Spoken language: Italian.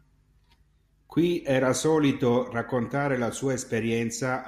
Qui era solito raccontare la sua esperienza